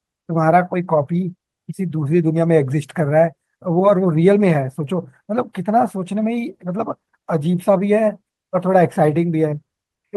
तुम्हारा कोई कॉपी किसी दूसरी दुनिया में एग्जिस्ट कर रहा है वो और वो रियल में है सोचो मतलब कितना सोचने में ही मतलब अजीब सा भी है और थोड़ा एक्साइटिंग भी है